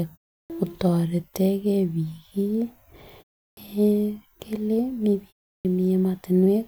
kotoretengee bik kii eh ngele mii chemeii emotunwek